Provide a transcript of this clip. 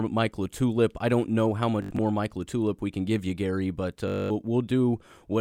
Mike LaTulip. I don't know how much more Mike LaTulip we can give you, Gary, but uh, we'll we'll do